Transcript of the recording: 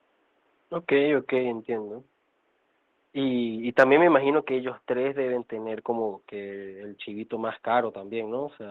Ok, ok, entiendo. Y, y también me imagino que ellos tres deben tener como que el chivito más caro también, ¿no? O sea,